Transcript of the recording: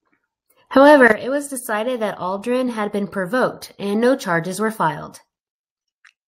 However, it was decided that Aldrin had been provoked and no charges were filed.